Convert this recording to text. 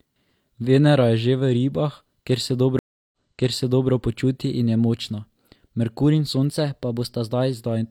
Venera je že v Ribah, kjer se dobro počuti in je močna, Merkur in Sonce pa bosta zdaj zdaj